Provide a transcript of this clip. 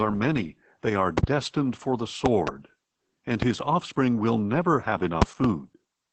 are many, they are destined for the sword, and his offspring will never have enough food.